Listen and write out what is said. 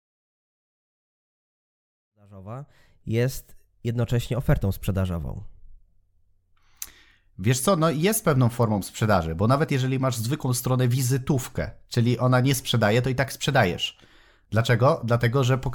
a mianowicie, czy każda strona sprzedażowa jest jednocześnie ofertą sprzedażową? Wiesz co, no jest pewną formą sprzedaży, bo nawet jeżeli masz zwykłą stronę wizytówkę, czyli ona nie sprzedaje, to i tak sprzedajesz. Dlaczego? Dlatego, że